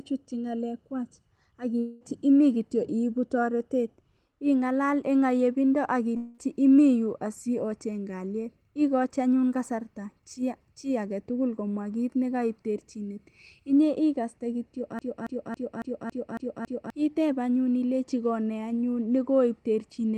komechutyi ng'alakwach akilechi imi kityo iibu toretet ing'alal eng' ayepindo akilechi imiyu asiocheny kalyet ikochi anyun kasarta chi agetugul komwa kiit nekaiterchin inye ikaste kityo iteb anyun ilechi kone anyun nekoib terchinet